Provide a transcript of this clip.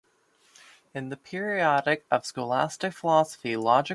In the periodic of scholastic philosophy, logic